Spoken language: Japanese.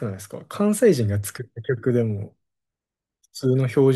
ないですか関西人が作った曲でも普通の標